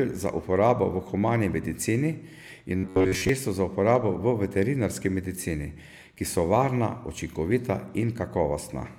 za uporabo v humani medicini in okoli šeststo za uporabo v veterinarski medicini, ki so varna, učinkovita in kakovostna.